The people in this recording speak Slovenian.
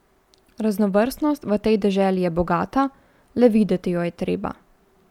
Raznovrstnost v tej deželi je bogata, le videti jo je treba.